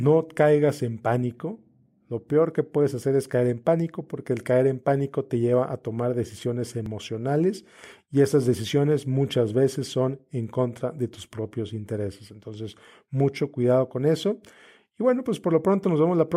no caigas en pánico. Lo peor que puedes hacer es caer en pánico porque el caer en pánico te lleva a tomar decisiones emocionales y esas decisiones muchas veces son en contra de tus propios intereses. Entonces, mucho cuidado con eso. Y bueno, pues por lo pronto nos vemos la